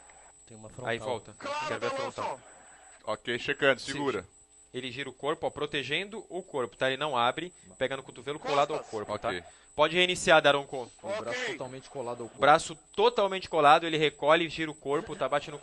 Tem uma frontal. Aí volta. Claro, Quero ver a frontal. Ok, checando, segura. Sim. Ele gira o corpo, ó, protegendo o corpo, tá? Ele não abre, pega no cotovelo colado ao corpo, tá? okay. tá? Pode reiniciar, Daronco. O okay. braço totalmente colado ao corpo. Braço totalmente colado, ele recolhe, gira o corpo, tá? Bate no